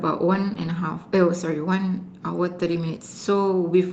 about one and a half oh sorry one hour thirty minutes so we've